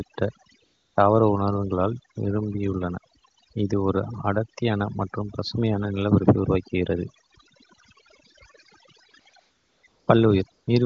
உள்ளிட்ட தாவர உயிர்களால் நிரம்பியுள்ளன. இது ஒரு அடர்த்தியான மற்றும் பசுமையான. நிலப்பரப்பை உருவாக்குகிறது. பல்லுயிர்